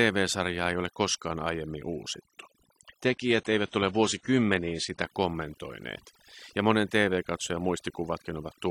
TV-sarjaa ei ole koskaan aiemmin uusittu. Tekijät eivät ole vuosikymmeniin sitä kommentoineet, ja monen TV-katsojan muistikuvatkin ovat